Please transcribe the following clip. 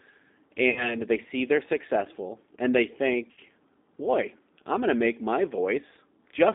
and they see they're successful and they think, boy, I'm going to make my voice just